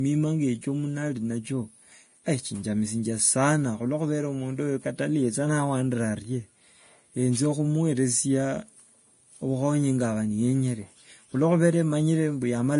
ngechio, mundu nari nachyio chanjamishinja sana. Khulokhubera mundu niyechyia niwandire arie enjo- khumuweresia obukhonyi nga aba niyenyere. Khulokhubera manyire mbwe wamala